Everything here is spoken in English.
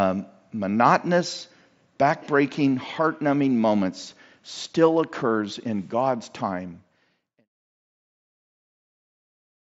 um, monotonous, backbreaking, heart numbing moments still occurs in God's time and in God's presence.